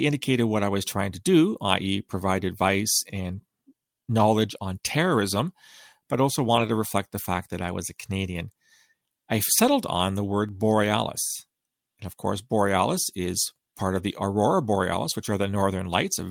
indicated what I was trying to do, i.e., provide advice and knowledge on terrorism, but also wanted to reflect the fact that I was a Canadian. I settled on the word borealis. And of course, borealis is part of the aurora borealis, which are the northern lights, a